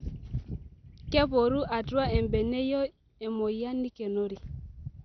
Keporu otua embeneyio emoyian nikenori